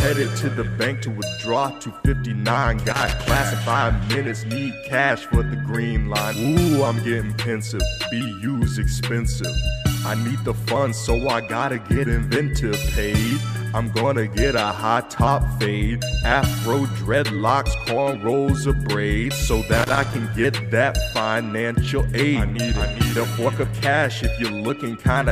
Headed to the bank to withdraw 259. Got classified minutes, need cash for the green line. Ooh, I'm getting pensive. BU's expensive. I need the funds, so I gotta get inventive paid. I'm gonna get a high top fade, afro dreadlocks, cornrows, of braids, so that I can get that financial aid. I need, it, I need a fork of cash if you're looking kinda